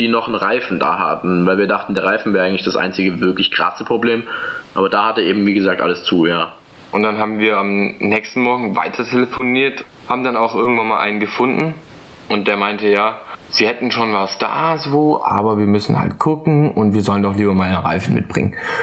die noch einen Reifen da hatten, weil wir dachten, der Reifen wäre eigentlich das einzige wirklich krasse Problem. Aber da hatte eben, wie gesagt, alles zu, ja. Und dann haben wir am nächsten Morgen weiter telefoniert, haben dann auch irgendwann mal einen gefunden und der meinte, ja, sie hätten schon was da so, aber wir müssen halt gucken und wir sollen doch lieber mal einen Reifen mitbringen.